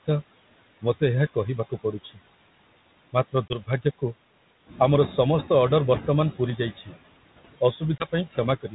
ମୋତେ ଏହା କହିବାକୁ ପଡ଼ୁଛି, ମାତ୍ର ଦୁର୍ଭାଗ୍ୟକୁ, ଆମର ସମସ୍ତ ଅର୍ଡର ବର୍ତ୍ତମାନ ପୂରିଯାଇଛି। ଅସୁବିଧା ପାଇଁ କ୍ଷମା କରିବେ।